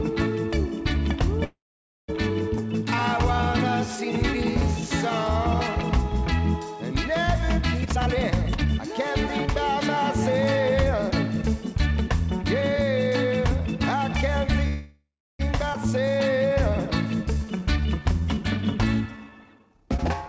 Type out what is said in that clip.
I wanna sing this song and never silent.